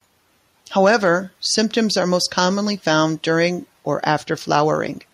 However, symptoms are most commonly found during or after flowering.